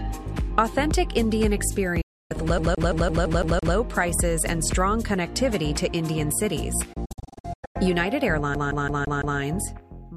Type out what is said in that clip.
authentic Indian experience with low prices and strong connectivity to Indian cities. United Airlines,